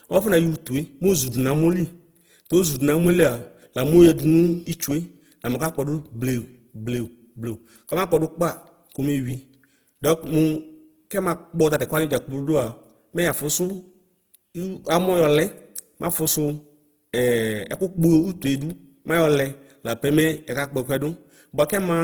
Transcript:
afɔnayɔ ʋtue mɔ ɣʋdʋ namɔ li tozʋdʋ namɔɛ lia lamoyadʋ mʋ itsue la mɔka kpɔdʋ blewʋ blewʋ blewʋ kɔma kpɔ dʋ kpa komewi dɔk mʋ kɛma kpɔ tatɛkʋ wani dza kplodʋa mɛya fʋsʋ ʋ amɔ yɔlɛ mafʋsʋ ɛkʋ kpʋtʋe dʋ mayɔlɛ lapɛ mɛ ɛkakpɔ ɛkʋɛdʋ bʋakɛ maxa